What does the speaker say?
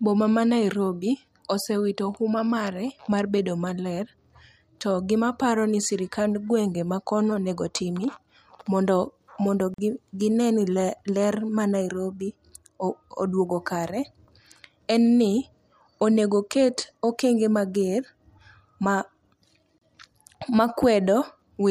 Boma ma Nairobi osewito huma mare mar bedo maler. To gima aparo ni sirikand gwenge makono onego timi, mondo gine ni ler ma Nairobi odwogo kare, en ni onego oket okenge mager makwedo